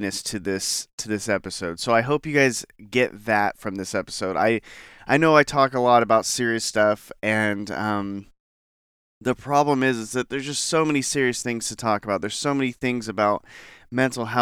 to this to this episode. So I hope you guys get that from this episode. I I know I talk a lot about serious stuff and um, the problem is is that there's just so many serious things to talk about. There's so many things about mental